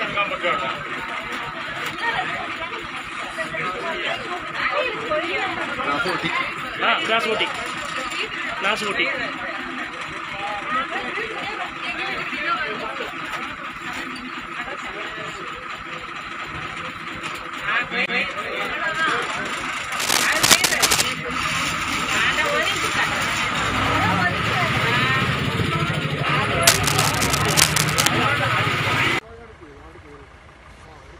ಸಂಘ ಬಗ್ಗೆ ಹಾಂ class voting class voting Wait, wait, wait.